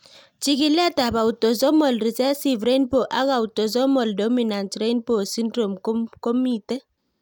Chigilet ab Autosomol recessive rainbow ak Autosomal dominant robinow syndrome komito